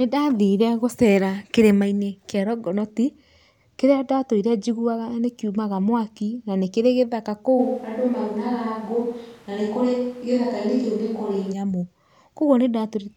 Nĩndathire gũcera kĩrĩmainĩ kĩa Longonot kĩrĩa ndatũire njiguaga nĩ kiũmaga mwaki na nĩkĩri gĩthaka kũu andũ maunaga ngũ, na gĩthakainĩ kĩũ nĩkũrĩ nyamũ, kwoguo nĩndatũrĩte